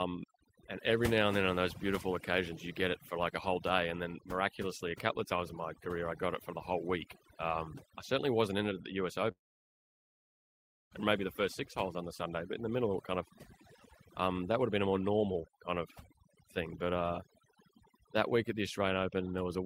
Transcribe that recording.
Um, and every now and then on those beautiful occasions, you get it for like a whole day. And then miraculously, a couple of times in my career, I got it for the whole week. Um, I certainly wasn't in it at the US Open. and maybe the first six holes on the Sunday, but in the middle, it kind of, um, that would have been a more normal kind of thing. But uh, that week at the Australian Open, there was a